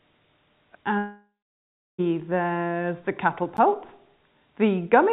and see, there's the cattle pult, the gummy